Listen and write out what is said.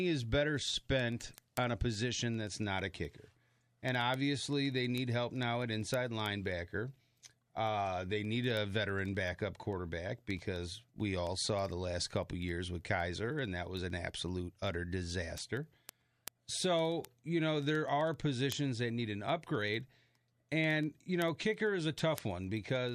is better spent on a position that's not a kicker. And obviously, they need help now at inside linebacker. Uh, they need a veteran backup quarterback because we all saw the last couple years with Kizer, and that was an absolute utter disaster. So, you know, there are positions that need an upgrade. And, you know, kicker is a tough one because